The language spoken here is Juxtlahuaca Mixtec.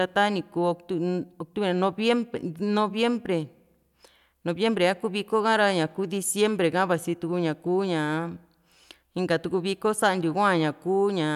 ta niku octu noviembre noviembre noviembre ha kuu vko ha´ra ñaku diciembre ha vasi tuku ñaku ñaa inka tuu viko santiu hua ña kuu ña